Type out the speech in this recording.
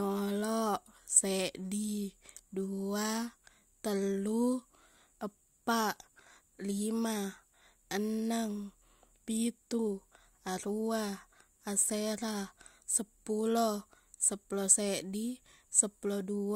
Noloq seddi dua tellu eppaq lima enneng pitu aruwa asera seppulo seppulo seddi seppulo dua